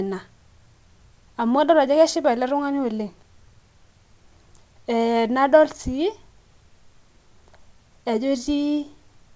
nona nadol si ajo etii